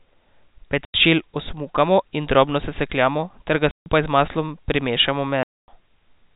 Peteršilj osmukamo in drobno sesekljamo ter ga skupaj z maslom primešamo mesu.